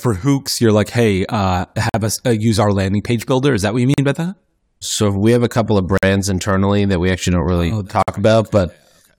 for hooks you're like hey uh, have us uh, use our landing page builder is that what you mean by that so we have a couple of brands internally that we actually don't really oh, talk about okay. but